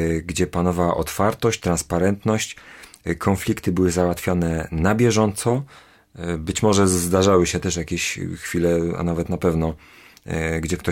y, gdzie panowała otwartość, transparentność. Y, konflikty były załatwiane na bieżąco. Być może zdarzały się też jakieś chwile, a nawet na pewno, gdzie ktoś